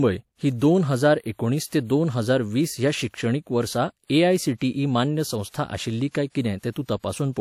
ही दोन हजार एकुणीस ते दोन हजार वीस ह्याशिक्षणीक वर्सा एआयसीटीई मान्य संस्था आशिल्ली काय कितें तें तूं तपासून